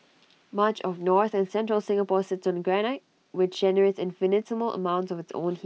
much of north and central Singapore sits on granite which generates infinitesimal amounts of its own